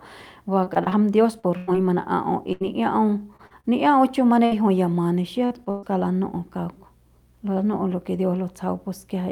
ba kadajam dios por jjui mana'a'au y ni'ia'au ni'ia'au chumani jui ya ma nixets pus kauk lanu'u kauk lanu'u lo ke dios lutsjau pues kiajai